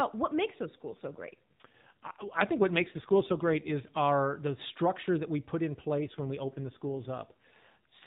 about what makes those schools so great. I think what makes the school so great is our the structure that we put in place when we open the schools up.